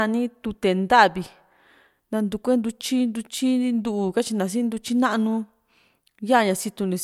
nani tute ntavi nantukue ntutyi ntu´u katyina si ntutyi nanu yaa ña situntiu